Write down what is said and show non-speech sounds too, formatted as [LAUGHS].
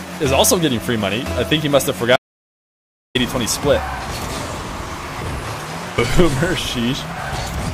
is also getting free money. I think he must have forgotten 80-20 split. [LAUGHS] Boomer, sheesh.